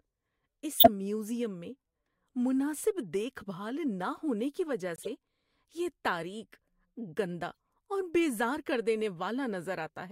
اس museum میں مناسب دیکھ بھال نہ ہونے کی وجہ سے یہ تاریک، گندا اور بیزار کر دینے والا نظر آتا ہے۔